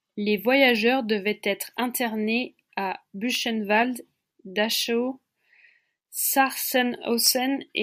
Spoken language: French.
Les voyageurs devaient être internés à Buchenwald, Dachau, Sachsenhausen